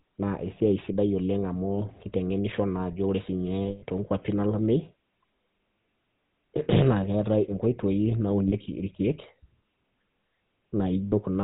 naa esiai sidai oleng amu kitengenisho naa ajo ore siininye tookwapin olameyu naa keetae nkoitoi nauniekei irkeek naijo Kuna